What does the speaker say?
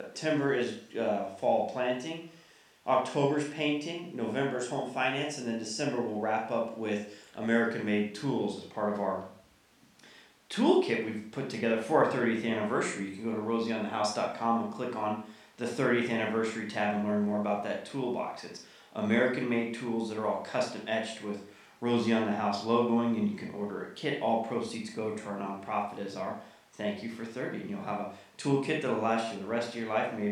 September is uh, fall planting. October's painting, November's home finance, and then December we'll wrap up with American made tools as part of our toolkit we've put together for our 30th anniversary. You can go to rosieonthehouse.com and click on the 30th anniversary tab and learn more about that toolbox. It's American made tools that are all custom etched with Rosie on the House logoing, and you can order a kit. All proceeds go to our nonprofit as our thank you for 30. And you'll have a toolkit that'll last you the rest of your life made